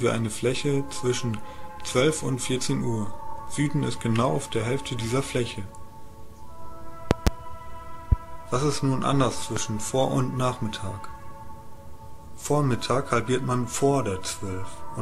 wir eine Fläche zwischen 12 und 14 Uhr. Süden ist genau auf der Hälfte dieser Fläche. Was ist nun anders zwischen Vor- und Nachmittag? Vormittag halbiert man vor der 12